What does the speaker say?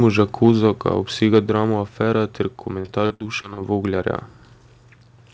Primoža Kozaka obsega dramo Afera ter komentar Dušana Voglarja.